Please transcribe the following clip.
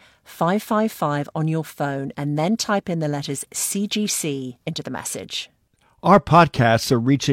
53555 on your phone and then type in the letters CGC into the message. Our podcasts are reaching